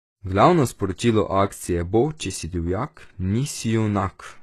Glavno sporočilo akcije bo Če si divjak, nisi junak!